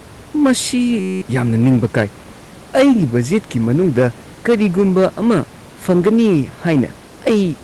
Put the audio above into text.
ꯃꯁꯤ ꯌꯥꯝꯅ ꯅꯤꯡꯕ ꯀꯥꯏ ꯫ ꯑꯩꯒꯤ ꯕꯖꯦꯠꯀꯤ ꯃꯅꯨꯡꯗ ꯀꯔꯤꯒꯨꯝꯕ ꯑꯃ ꯐꯪꯒꯅꯤ ꯍꯥꯏꯅ ꯑꯩ